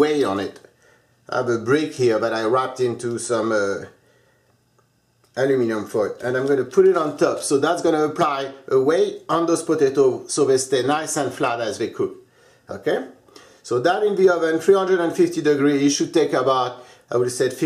weight on it. I have a brick here that I wrapped into some uh, aluminum foil and I'm going to put it on top so that's going to apply a weight on those potatoes so they stay nice and flat as they cook okay so that in the oven 350 degrees it should take about I would say